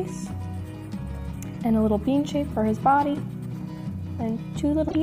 face, and a little bean shape for his body, and two little